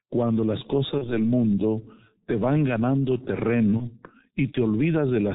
cuando las cosas del mundo te van ganando terreno y te olvidas de las